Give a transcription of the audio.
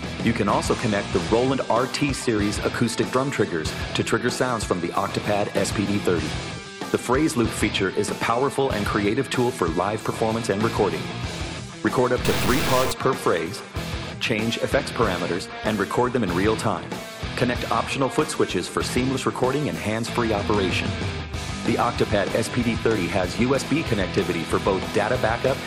You can also connect the Roland RT series acoustic drum triggers to trigger sounds from the Octapad SPD30. The phrase loop feature is a powerful and creative tool for live performance and recording. Record up to three parts per phrase, change effects parameters, and record them in real time. Connect optional foot switches for seamless recording and hands-free operation. The Octapad SPD30 has USB connectivity for both data backup